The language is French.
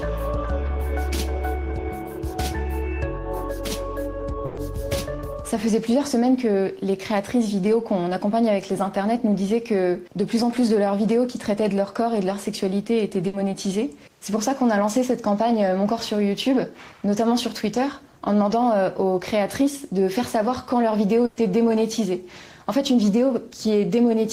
Ça faisait plusieurs semaines que les créatrices vidéo qu'on accompagne avec les internets nous disaient que de plus en plus de leurs vidéos qui traitaient de leur corps et de leur sexualité étaient démonétisées. C'est pour ça qu'on a lancé cette campagne euh, Mon corps sur YouTube, notamment sur Twitter, en demandant euh, aux créatrices de faire savoir quand leurs vidéos étaient démonétisées. En fait, une vidéo qui est démonétisée,